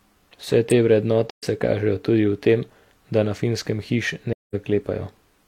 Vse te vrednote se kažejo tudi v tem, da na Finskem hiš zaklepajo.